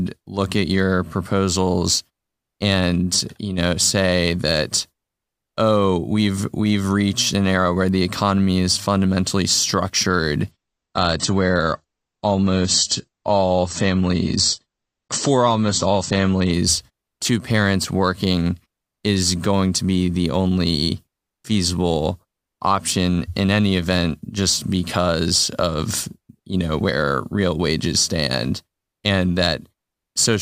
look at your proposals and, you know, say that oh, we've we've reached an era where the economy is fundamentally structured uh, to where almost all families, for almost all families, two parents working is going to be the only feasible option in any event just because of you know where real wages stand and that social